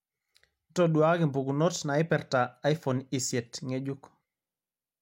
ntoduaki mpukunot naipirta iphone isiet ng'ejuk